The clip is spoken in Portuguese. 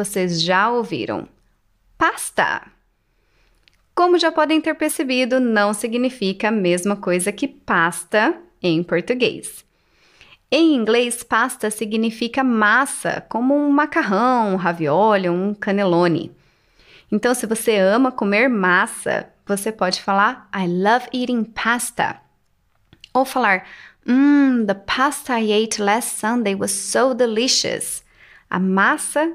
vocês já ouviram: pasta. Como já podem ter percebido, não significa a mesma coisa que pasta em português. Em inglês, pasta significa massa, como um macarrão, um ravioli, um canelone. Então, se você ama comer massa, você pode falar I love eating pasta. Ou falar Mmm, the pasta I ate last Sunday was so delicious. A massa